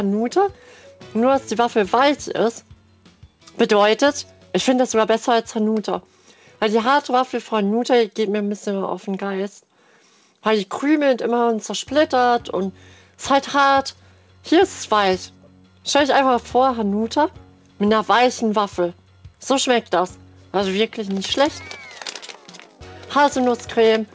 Hanuta, nur dass die Waffe weich ist. Bedeutet, ich finde es sogar besser als Hanuta. Weil die harte Hartwaffel von Nutella geht mir ein bisschen auf den Geist. Weil die krümelt immer und zersplittert und ist halt hart. Hier ist es weich. Stell euch einfach vor, Hanuta mit einer weichen Waffel. So schmeckt das. Also wirklich nicht schlecht. Haselnusscreme,